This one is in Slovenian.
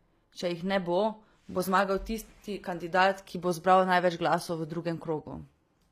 Če jih ne bo, bo zmagal tisti kandidat, ki bo zbral največ glasov v drugem krogu.